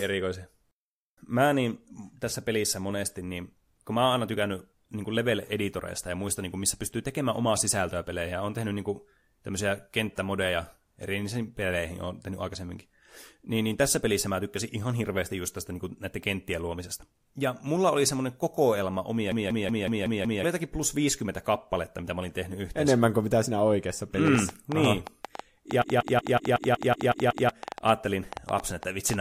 erikoisia. Mä niin tässä pelissä monesti, niin kun mä oon aina tykännyt niin level-editoreista ja muista, niin missä pystyy tekemään omaa sisältöä peleihin, ja on tehnyt niin kuin, tämmöisiä kenttämodeja eri peleihin, on tehnyt aikaisemminkin. Niin, niin tässä pelissä mä tykkäsin ihan hirveästi just tästä niin kuin näiden kenttien luomisesta. Ja mulla oli semmoinen kokoelma omia oli jotakin plus 50 kappaletta, mitä mä olin tehnyt yhteensä. Enemmän kuin mitä siinä oikeassa pelissä. Mm, niin. Ja ajattelin lapsen, että